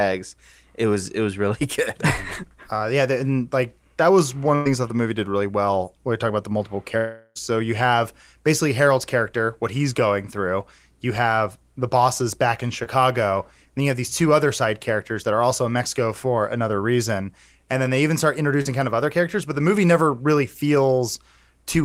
it was it was really good. uh, yeah, and like that was one of the things that the movie did really well. We're talking about the multiple characters. So you have basically Harold's character, what he's going through. You have the bosses back in Chicago. And then you have these two other side characters that are also in Mexico for another reason. And then they even start introducing kind of other characters, but the movie never really feels too